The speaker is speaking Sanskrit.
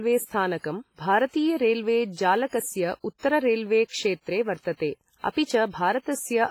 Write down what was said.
स्थानकं भारतीय रेल्वे जालकस्य उत्तर रेल्वे क्षेत्रे वर्तते, अपि च भारतस्य